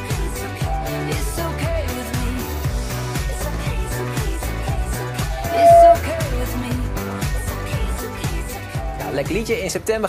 lekker liedje. In september